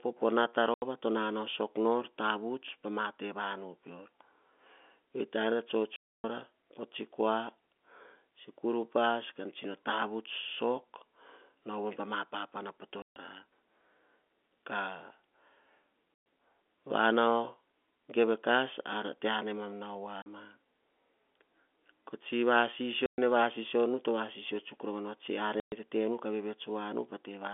nata rova to nanao tavuts pah nata rova vetane nara tsotsoe nora oh tsikua. Vavatuts upas, kah nao none pama papa na poto rara, kavanao ge ve kas, ar nara nauo voama. Koh tsi vasisio nene vasisio nu nene vevets tsuk pane vevets voa nu en